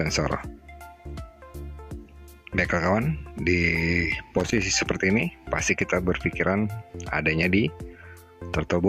Sensor baik kawan di posisi seperti ini pasti kita berpikiran adanya di turtle